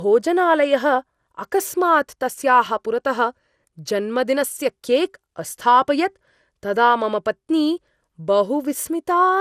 भोजनालयः अकस्मात् तस्याः पुरतः जन्मदिनस्य केक् अस्थापयत् तदा मम पत्नी बहु विस्मिता